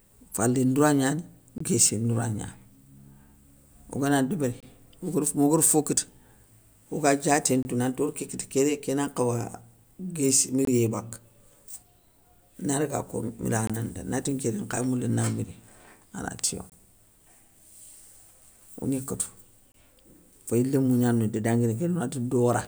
fali ndouragnani, guésséndoura gnani, ogana débéri, mogar mogar fo kita, oga diaté ntou nanto ri ké kita kédé ké nan nkhawa, guéssi miriyé baka, ina daga kobi ida na ri, nati nké dé nkhay mouli na miri, ana ti yo. Oni kotou, féyi lémou gnani no inte fanguini kéta onati dora.